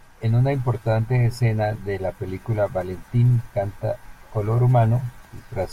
En una importante escena de la película Valentín canta "Color humano" disfrazado